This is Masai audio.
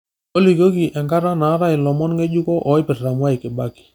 tolikioki enkata naatae ilomon ng'ejuko oipirta mwai kibaki